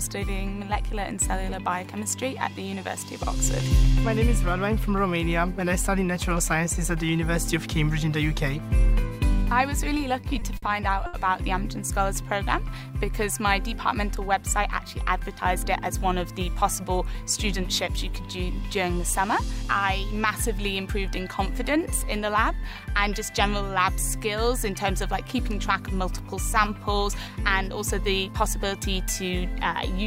studying molecular and cellular biochemistry at the University of Oxford. My name is Radwan from Romania, and I study natural sciences at the University of Cambridge in the UK. I was really lucky to find out about the Amgen Scholars Programme because my departmental website actually advertised it as one of the possible studentships you could do during the summer. I massively improved in confidence in the lab and just general lab skills in terms of like keeping track of multiple samples and also the possibility to uh,